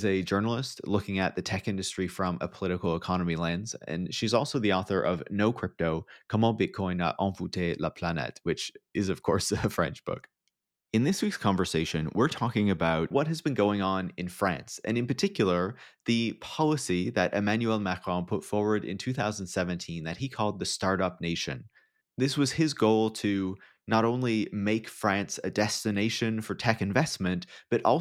a journalist looking at the tech industry from a political economy lens, and she's also the author of No Crypto, Comment Bitcoin a envoûté la planète, which is, of course, a French book. In this week's conversation, we're talking about what has been going on in France, and in particular, the policy that Emmanuel Macron put forward in 2017 that he called the Startup Nation. This was his goal to not only make France a destination for tech investment, but